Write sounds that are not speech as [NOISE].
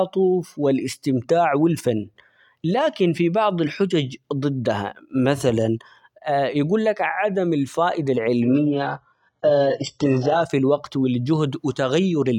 ،والاستمتاع ، والفن، لكن في بعض الحجج ضدها مثلا [HESITATION] يقول لك عدم الفائدة العلمية [HESITATION] استنزاف الوقت والجهد وتغير